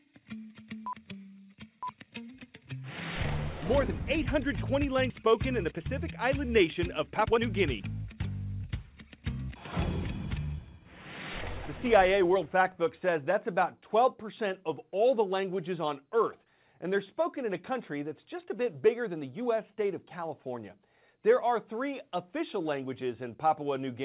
More than 820 languages spoken in the Pacific island nation of Papua New Guinea. The CIA World Factbook says that's about 12% of all the languages on Earth and they're spoken in a country that's just a bit bigger than the U.S. state of California. There are three official languages in Papua New